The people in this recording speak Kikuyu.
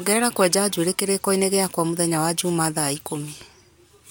Ongerera kwenja njuĩrĩ kĩrĩko-inĩ gĩakwa mũthenya wa njuma thaa ikũmi